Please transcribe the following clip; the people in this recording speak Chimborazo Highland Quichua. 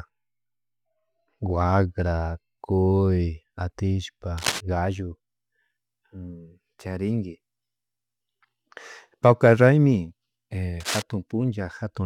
wakra, cuy, atillpa, gallo, charinki, pawkar raymi jatun puncha jatun